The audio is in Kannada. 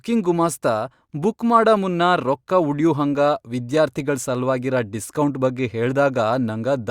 ಬುಕ್ಕಿಂಗ್ ಗುಮಾಸ್ತ ಬುಕ್ ಮಾಡ ಮುನ್ನ ರೊಕ್ಕ ಉಳ್ಯೂ ಹಂಗ ವಿದ್ಯಾರ್ಥಿಗಳ್ ಸಲ್ವಾಗಿರ ಡಿಸ್ಕೌಂಟ್ ಬಗ್ಗೆ ಹೇಳ್ದಾಗ ನಂಗ